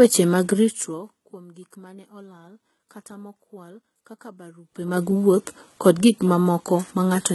weche mag ritruok kuom gik ma ne olal kata mokwal kaka barupe mag wuoth kod gik mamoko ma ng'ato